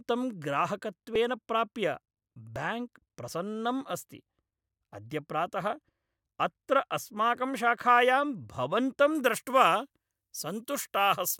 ग्राहकत्वेन प्राप्य ब्याङ्क् प्रसन्नम् अस्ति, अद्य प्रातः अत्र अस्माकं शाखायां भवन्तं द्रष्ट्वा सन्तुष्टाः